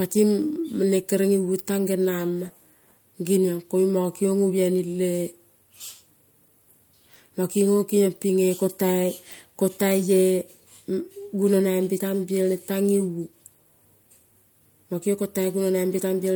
patim ne kere ngeong tang gena ma geniong koiung manga kingong ngo biainile manga kingong kiong pinge kontai, kontaie buela navembe tang biel neng tang evong. Ko kiong kontai gunonai be tang biel